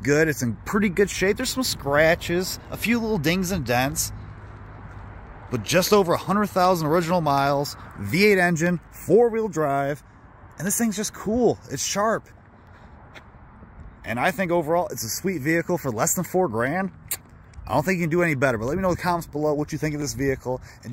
good. It's in pretty good shape. There's some scratches, a few little dings and dents, with just over 100,000 original miles, V8 engine, four-wheel drive, and this thing's just cool. It's sharp. And I think overall, it's a sweet vehicle for less than four grand. I don't think you can do any better, but let me know in the comments below what you think of this vehicle and